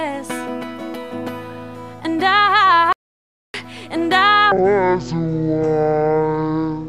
and I and I was wild.